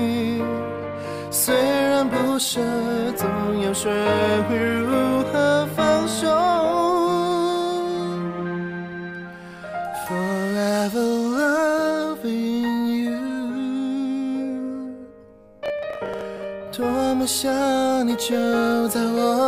虽然不舍，总要学会如何放手。多么想你就在我